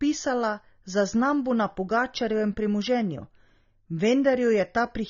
vpisala zaznambo na Pogačarjevem premoženju, vendar jo je ta